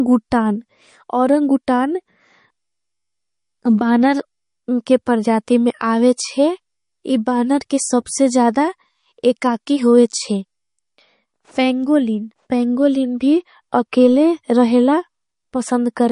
Orangutan orangutan. बानर के परजाती में आवेच्छे इ बानर के सबसे ज़्यादा एकाकी। होईच्छे पैंगोलीन पैंगोलीन भी अकेले रहेला पसंद